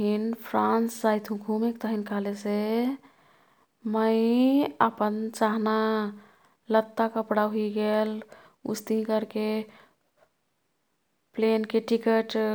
तहिन फ्रान्स जाईत् हु घुमेक्तहिन कह्लेसे मै अपन चाह्ना लत्ता कपडा हुइगेल। उस्तिही कर्के प्लेन के टिकट